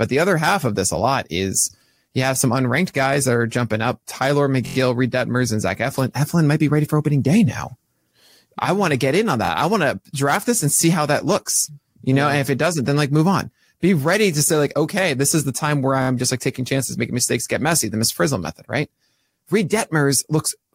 but the other half of this a lot is you have some unranked guys that are jumping up tylor megill reid detmers and zach eflin eflin might be ready for opening day now i want to get in on that i want to draft this and see how that looks you know yeah. and if it doesn't then like move on be ready to say like okay this is the time where i'm just like taking chances making mistakes get messy the miss frizzle method right Reid Detmers looks